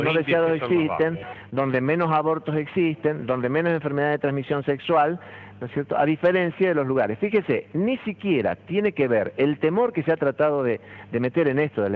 no deseados existen, donde menos abortos existen, donde menos enfermedades de transmisión sexual, ¿no es cierto? A diferencia de los lugares. Fíjese, ni siquiera tiene que ver el temor que se ha tratado de, de meter en esto del